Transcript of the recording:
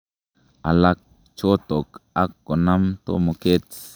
Alak kochokto ak konam tomoket.